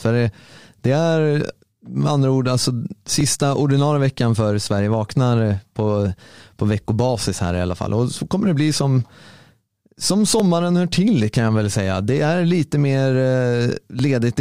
För det, det är med andra ord, alltså, sista ordinarie veckan för Sverige vaknar på, på veckobasis här i alla fall. Och så kommer det bli som, som sommaren hör till kan jag väl säga. Det är lite mer eh, ledigt, det